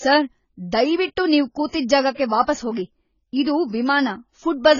Sir, ದಯ್ವಿಟ್ಟು ನೀವು ಕೂತಿದ್ದ್‌ ಜಾಗಕ್ಕೆ ವಾಪಸ್‌ ಹೋಗಿ. ಇದು ವಿಮಾನ, ಫುಡ್